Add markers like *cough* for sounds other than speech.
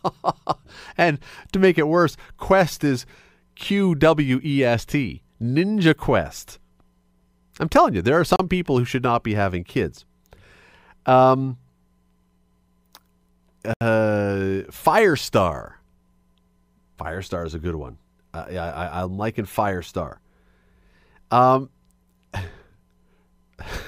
*laughs* and to make it worse, Quest is Q W E S T, Ninja Quest. I'm telling you, there are some people who should not be having kids. Um, uh, Firestar. Firestar is a good one. Uh, yeah, I, am liking Firestar. Um, *laughs*